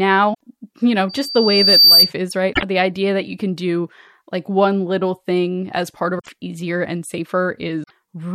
now, you know, just the way that life is right the idea that you can do like one little thing as part of easier and safer is